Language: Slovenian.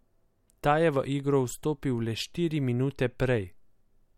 Ta je v igro vstopil le štiri minute prej.